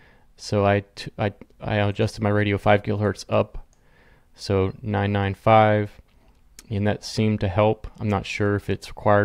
So I, I, adjusted my radio 5 kilohertz up, so 995, and that seemed to help. I'm not sure if it's required